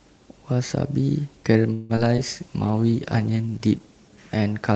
Wasabi Caramelized Maui Onion Dip and